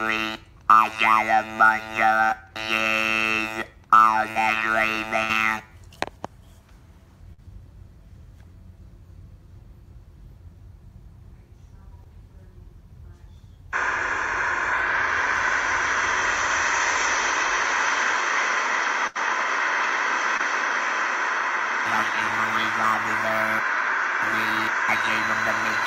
street, I got a bunch of kids all that way, man. my memory revolver. Me, I gave him the